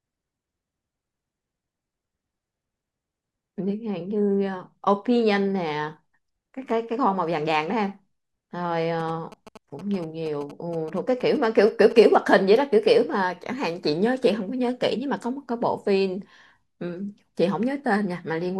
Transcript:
Chẳng hạn như uh, opinion nè cái cái cái con màu vàng vàng đó em rồi ờ, cũng nhiều nhiều ừ, thuộc cái kiểu mà kiểu kiểu kiểu hoạt hình vậy đó kiểu kiểu mà chẳng hạn chị nhớ chị không có nhớ kỹ nhưng mà có một cái bộ phim ừ, chị không nhớ tên nha mà liên